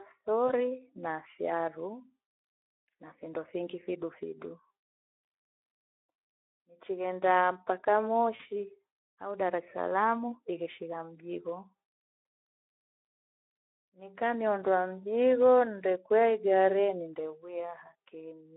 sori na viaru na findo fingi fidu fidu. Nchighenda mpaka moshi au Dar es salaam igheshigha mjigho. Nikamiondoa mjigho ndekwea igari nindewiaha kenyi